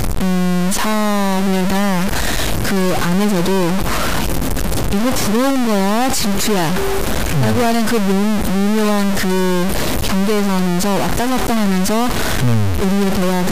음, 사회나 그 안에서도 이거 부러운 거야, 질투야. 라고 음. 하는 그 묘, 미묘한 그 경계선에서 왔다 갔다 하면서 음. 우리의 대화들이